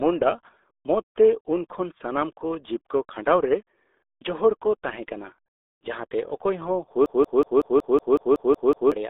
ᱟᱜ ᱢᱚᱛᱛᱮ, ᱩᱱ ᱠᱷᱚᱱ ᱥᱟᱱᱟᱢ ᱠᱚ ᱡᱤᱵᱠᱟᱹ ᱠᱷᱟᱸᱰᱟᱣᱨᱮ ᱡᱚᱦᱚᱲ ᱠᱚ ᱛᱟᱦᱮᱸ ᱠᱟᱱᱟ ᱡᱟᱦᱟᱸᱛᱮ ᱚᱠᱚᱭ ᱦᱚᱸ ᱦᱩᱞ ᱫᱟᱲᱮᱭᱟᱜᱼᱟ